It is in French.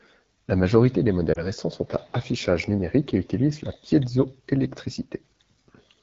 La majorité des modèles récents sont à affichage numérique et utilisent la piézoélectricité.